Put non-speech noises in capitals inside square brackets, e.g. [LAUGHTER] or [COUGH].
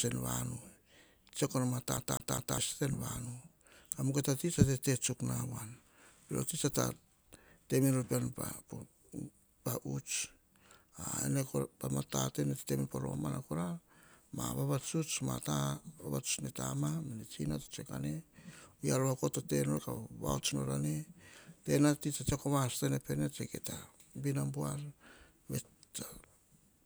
en vanu. Patsa tse tsea konom atate sata en vanu mukai tati tsa vets inana wan bero ti tsa vets sisio enor pean a ti pa uts. Enekora pama tate ne tetenu. Pa romana ama vavatuts pe tama tsina tsa tsoe kane [HESITATION] rova koria rova kora to tenor kah voats nor ane tena ti tsa tsiako vasata ene pene kene mukai ta